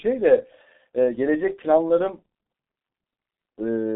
şey de E, gelecek planlarım e,